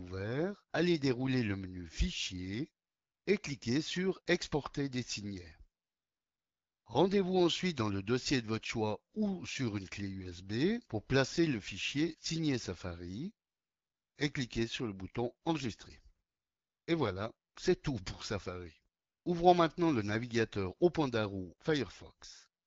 ouvert, allez dérouler le menu Fichier et cliquez sur Exporter des signets. Rendez-vous ensuite dans le dossier de votre choix ou sur une clé USB pour placer le fichier Signé Safari et cliquez sur le bouton Enregistrer. Et voilà, c'est tout pour Safari. Ouvrons maintenant le navigateur Pandaro Firefox.